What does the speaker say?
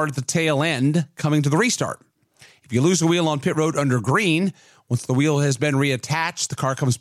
at the tail end coming to the restart. If you lose a wheel on pit road under green, once the wheel has been reattached, the car comes